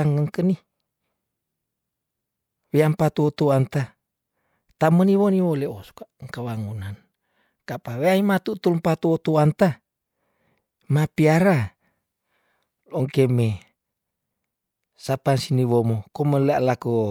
ngengkeni, weam patou tuanta, tameni weni woli oskwa engke wangunan ka pa weia ima tutulum patou tuanta ma piara ah lo ong ke me, sapa sini womu ku mela la ko